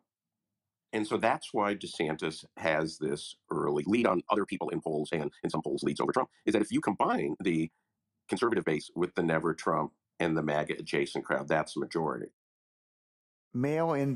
And so that's why DeSantis has this early lead on other people in polls and in some polls leads over Trump. Is that if you combine the conservative base with the never Trump and the MAGA adjacent crowd, that's the majority. Mail in